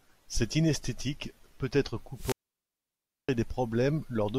C'est inesthétique, peut être coupant des problèmes lors